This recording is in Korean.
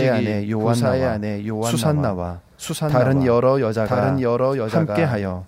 청직이 구사의 아내 요한나와 수산나와 다른 여러 여자가